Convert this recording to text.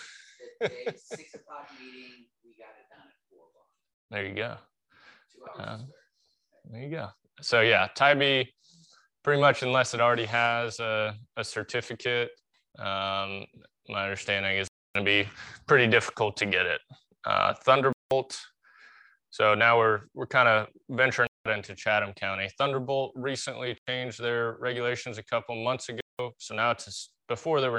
There you go. Uh, there you go. So yeah, Tybee pretty much unless it already has a, a certificate. Um, my understanding is to be pretty difficult to get it. Uh, Thunderbolt. So now we're we're kind of venturing into Chatham County. Thunderbolt recently changed their regulations a couple months ago. So now it's before there were